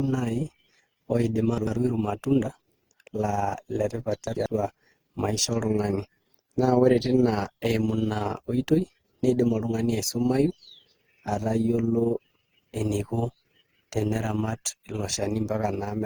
naai oidim aatoiu irmatunda laa ile tipat tiatua maisha oltung'ani naa ore tina eimu iina oitoi niidim oltung'ani aisumayu atayiolo eninko teniramat ilo shani naa